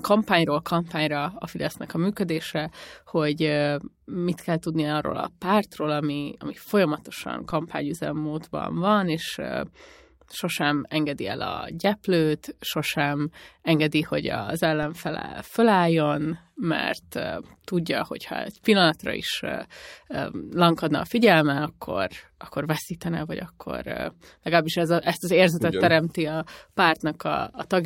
kampányról kampányra a Fidesznek a működése, hogy mit kell tudni arról a pártról, ami, ami folyamatosan kampányüzemmódban van, és sosem engedi el a gyeplőt, sosem engedi, hogy az ellenfele fölálljon, mert tudja, hogyha egy pillanatra is lankadna a figyelme, akkor, akkor veszítene, vagy akkor legalábbis ez a, ezt az érzetet Ugyan. teremti a pártnak a, a